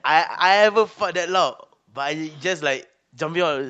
I I ever fart that loud but I just like jumping on the